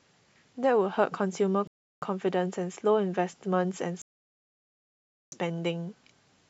that would hurt consumer confidence and slow investments and spending